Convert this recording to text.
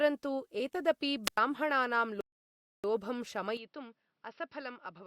परन्तु एतदपि ब्राह्मणानां लोभं शमयितुम् असफलम् अभवत्।